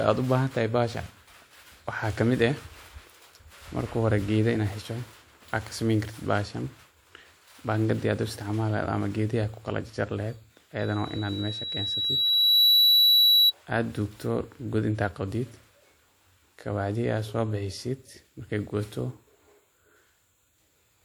aad ugu baahan tahay bahasha waxa ka mid eh mark hore geedho ina hesho aad ka sameyni karto bahashaan Panga aad u istiicmale ama geedaha ad kukala jaare laad iyaadan waaina mesha keensatid aad duugto god inta qodiid ka bacdi ad so biixisid markey gubaato